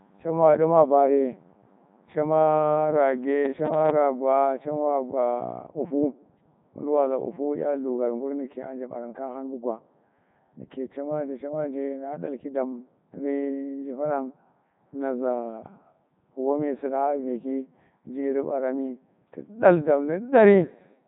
cem wa du ma baare chema rage chema ragwa chema gwa ufu bu duk wa zi za ufudya luu ghar uke khara bu gwa, nuke chema je cnema dalki dam naza wa me suta a veki dam jiiri barani tu dall dam nu dari